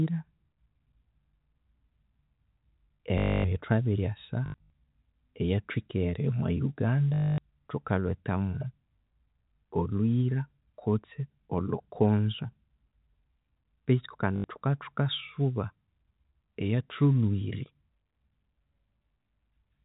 eyathwabiryasa eyathwikire omwa uganda thukalhwethamu olhuyira kutse olhukonzo beithu kandi thukabya thukasuba eyathulhwiri